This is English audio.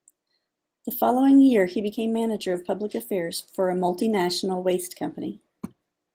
The following year he became manager of public affairs for a multinational waste company.